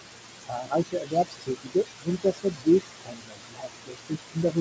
Zahlreiche Erwerbstätige sind deshalb Wegpendler, die hauptsächlich in der